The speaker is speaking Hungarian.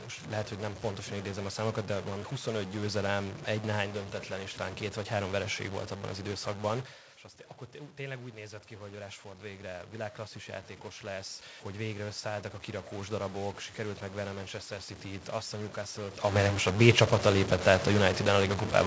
Most lehet, hogy nem pontosan idézem a számokat, de valami 25 győzelem, egy nehány döntetlen és talán két vagy három vereség volt abban az időszakban. És azt akkor tényleg úgy nézett ki, hogy Rashford végre világklasszis játékos lesz, hogy végre összeálltak a kirakós darabok, sikerült megvenni a Manchester City-t, azt a Newcastle-t, amelynek most a B csapata lépett át a United-en a Liga kupában,